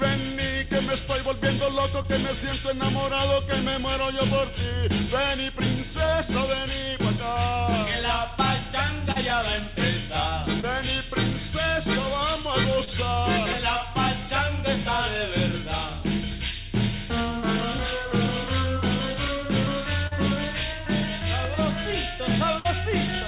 vení, que me estoy volviendo loco, que me siento enamorado, que me muero yo por ti. Vení, princesa, vení.